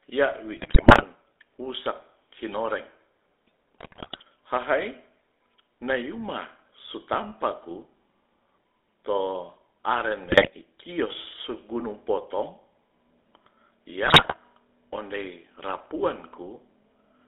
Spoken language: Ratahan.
ya wi kiman wusak kinoreng hahai nayuma sutampaku to arene ikos gunung potong ya' ondei rapuanku